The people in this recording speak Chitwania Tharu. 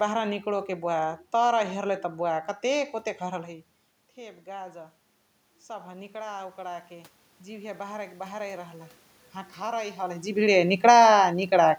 बहरा निकरो के बुवा तर हेर्ले त बुवा कतेक ओतेक रहलही थेप गाज सभ निकरावोकरा के जिभिय बहरै कि बहरै रहलही हखरै हलही जिभिय निकरा निकरा